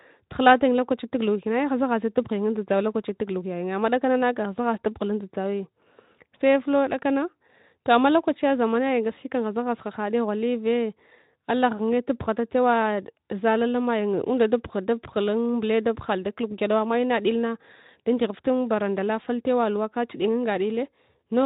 tughulatal lokachiya tugulukuyun ai dzaghadzaghe tabughuyun undzadzau lokachiya tugulukuyungye amma hudakanana aga ghazaguadza tabughuli undzadzawi sefulowe dakana toh amma lokochinya zamanayun gasiyakam ghazaghaza hahade ghuwalive ala ghunye lubuyhal atewa dzalale lamayungy unda dabugh dabughul dun mbulle tabughal haldakul gugedawa ammsina illuna ndagehuvta ambarandala fultews luwa kachudul ungsdille